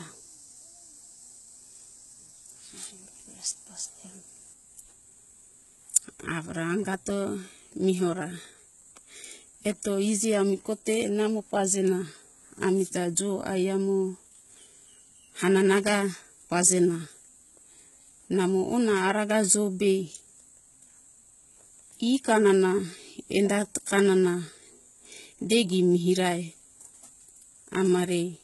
avo ra angato miho ra eto iji ami ko te namo pajena ami ta jo ai amo hanana ga pajena namo ona araga jo be ie kanana enda kanana degi mihe mirae ama re